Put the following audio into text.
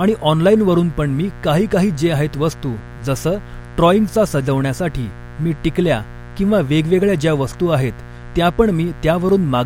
आणि ऑनलाईनवरून पण मी काही काही जे आहेत वस्तू जसं ट्रॉईंगचा सजवण्यासाठी मी टिकल्या किंवा वेगवेगळ्या ज्या वस्तू आहेत त्यापण मी त्यावरून